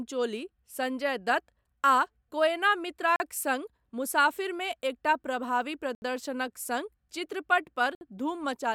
पंचोली, संजय दत्त आ कोएना मित्राक सङ्ग मुसाफिरमे एकटा प्रभावी प्रदर्शनक सङ्ग चित्रपट पर धूम मचा